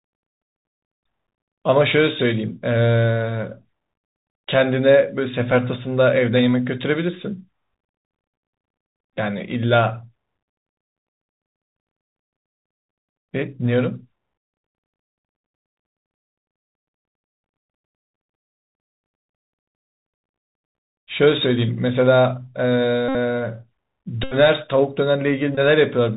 ama şöyle söyleyeyim. ee, kendine böyle sefer tasında evden yemek götürebilirsin. Yani illa ne dinliyorum. Şöyle söyleyeyim. Mesela eee, döner, tavuk dönerle ilgili neler yapıyorlar